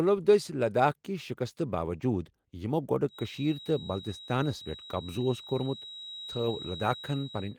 دٔسہِ لداخٕ كہِ شکستہٕ باووٚجوٗد، یِمَو گۄڈٕٕیہ کشیرِ تہٕ بلتستانس پٮ۪ٹھ قبضہٕ اوس کوٚرمُت، تھو لداخن پنٕنہِ